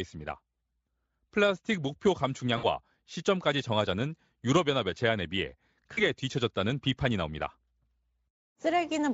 있습니다. 플라스틱 목표 감축량과 시점까지 정하자는 유럽연합의 제안에 비해 크게 뒤처졌다는 비판이 나옵니다. 쓰레기는